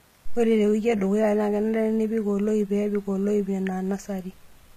Ore te wiki edukuya naa kenare pee ipik oloip nena nasari.